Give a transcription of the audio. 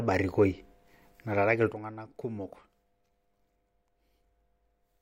Barikoi etaraki iltunganak kumok